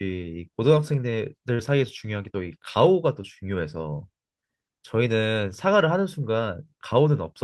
이 고등학생들 사이에서 중요한 게 또 이 가오가 또 중요해서 저희는 사과를 하는 순간 가오는